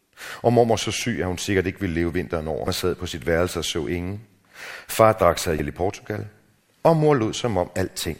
og mormor så syg, at hun sikkert ikke ville leve vinteren over. Thomas sad på sit værelse og så ingen. Far drak sig ihjel i Portugal, og mor lod som om alting